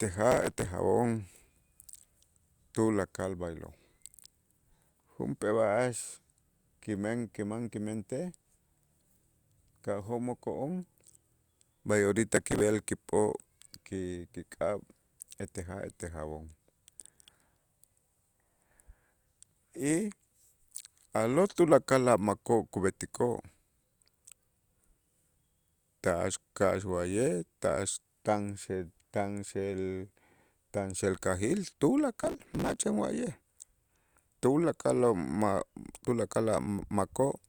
ja' ete jabon tulakal b'aylo', junp'ee b'a'ax kimen kiman kimentej ka'jo'moko'on b'ay orita kib'el kip'o' ki- kik'ab' ete ja' ete jabon y a'lo' tulakal a' makoo' kub'etikoo' ta'ax ka'ax wa'ye' ta'ax tan xe- tan xe- tan xel tan xel kajil tulakal ma' chen wa'ye' tulakal a' mak tulakal a' makoo'